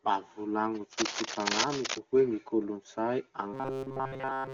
Mba volagno tsotsotra gn'amiko hoe gny kolotsay a gn'allemay agny?